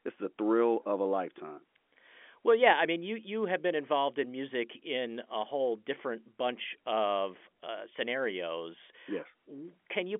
It's the thrill of a lifetime. Well, yeah, I mean, you you have been involved in music in a whole different bunch of uh, scenarios. Yes. Can you